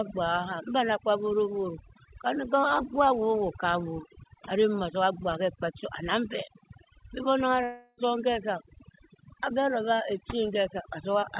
abua kah ham ngba akah woro woro kanu abun anoh kah woh aremo azoha abua heh ekpa cho auangbeh bi anong ozohm keh zam abeh rowh echen he zam azoha